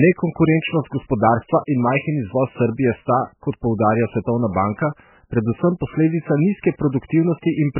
Nekonkurenčnost gospodarstva in majhen izvoz Srbije sta, kot poudarja Svetovna banka, predvsem posledica nizke produktivnosti in